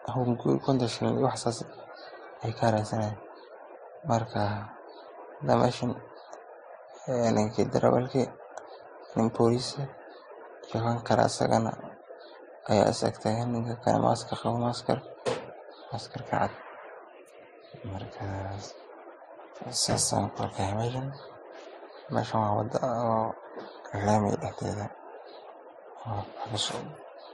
hada meeshan ninka darawalki midki boliska iyo mid kale ayaa is garab taagan, marka meeshan waa wada laami dexdeeda.